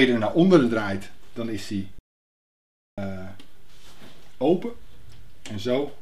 Veder naar onderen draait, dan is hij eh, open. En zo